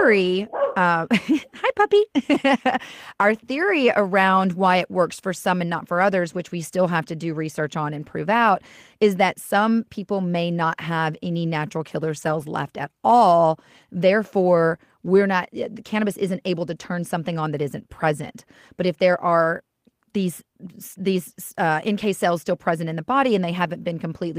theory uh, hi, puppy. Our theory around why it works for some and not for others, which we still have to do research on and prove out, is that some people may not have any natural killer cells left at all. Therefore, we're not, eh, cannabis isn't able to turn something on that isn't present. But if there are these these uh, NK cells still present in the body, and they haven't been completely